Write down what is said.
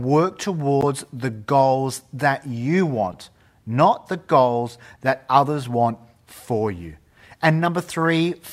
work towards the goals that you want, not the goals that others want for you. And number three,